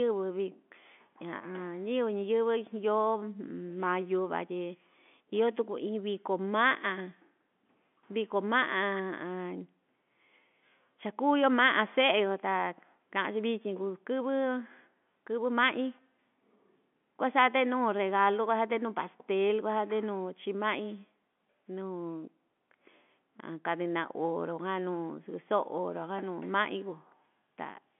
ñiyɨvɨ vik ñiyɨvɨ ñiyɨ́vɨ́ yoo mayu vatyi iyo tuku iin viko maꞌa viko maꞌa cha‑kuu‑yo maꞌa seꞌe‑yo ta kaꞌa‑chi vityin kuu kɨvɨ kɨvɨ maꞌin kuasate nuu regalu kuasate nuu pastel kuasate nuu chii maꞌin nuu cadena oro nuu sɨkɨ soꞌo oro nuu maꞌin kuu ta